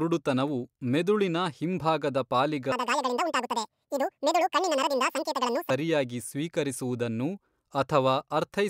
ಕುರುಡುತನವು ಮೆದುಳಿನ ಹಿಂಭಾಗದ ಪಾಲಿಗಾದ ಗಾಯಗಳಿಂದ ಉಂಟಾಗುತ್ತದೆ, ಇದು ಮೆದುಳು ಕಣ್ಣಿನ ನರದಿಂದ ಸಂಕೇತಗಳನ್ನು ಸರಿಯಾಗಿ ಸ್ವೀಕರಿಸುವುದನ್ನು ಅಥವಾ